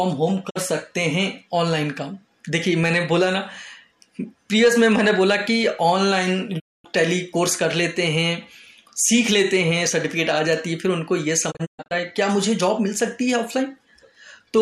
from home सकते हैं online काम देखिए मैंने बोला ना प्रीवियस में मैंने बोला कि ऑनलाइन टेली कोर्स कर लेते हैं सीख लेते हैं सर्टिफिकेट आ जाती है फिर उनको ये समझ में आता है क्या मुझे जॉब मिल सकती है ऑफलाइन तो